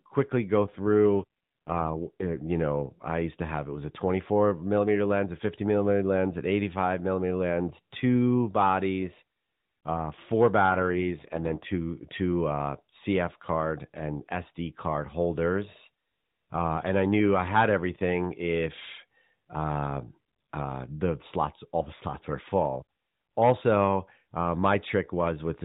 quickly go through. Uh, it, you know, I used to have it was a 24 millimeter lens, a 50 millimeter lens, an 85 millimeter lens, two bodies, uh, four batteries, and then two two uh, CF card and SD card holders. Uh, and I knew I had everything if uh, uh, the slots, all the slots were full. Also, uh, my trick was with the